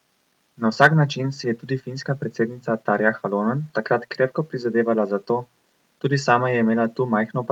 Na vsak način si je tudi finska predsednica Tarja Halonen takrat krepko prizadevala za to, tudi sama je imela tu majhno